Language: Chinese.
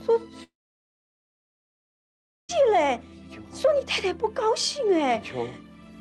说说嘞，说你太太不高兴哎。